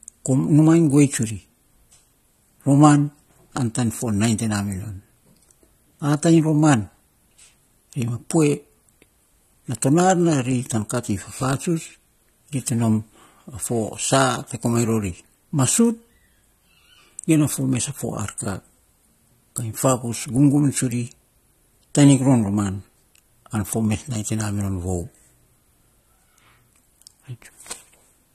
numaa iny guei tsuri. Roman an tana fo nainy te naa minon. Ataiv iny roman, ri ma pue, na tonar na rari, tan kat iny fafatsuts, ri te nom a fo saa te komainy rori, masuu ge na fo mes a fo ar ka, kainy fakouts gumgum tsuri, tanik rom namaan ai fo mes nainy te naa minon vou.